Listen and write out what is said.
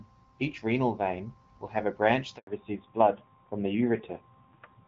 each renal vein will have a branch that receives blood from the ureter.